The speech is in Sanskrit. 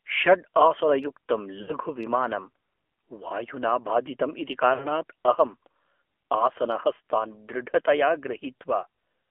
षड् आसनयुक्तं लघु विमानं वायुना बाधितम् इति कारणात् अहम् आसनहस्तान् दृढतया ग्रहीत्वा